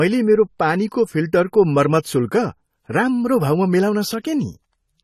मैले मेरो पानीको फिल्टरको मर्मत शुल्क राम्रो भाउमा मिलाउन सकेँ नि।